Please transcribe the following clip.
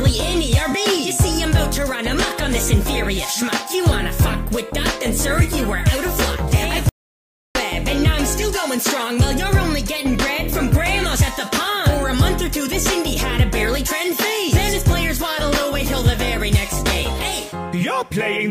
in ERB. You see, I'm about to run amok on this inferior schmuck. You wanna fuck with duck, then sir, you were out of You're playing